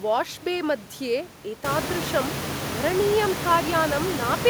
wash bay मध्ये एतादृशं वरणीयं कार्यानम्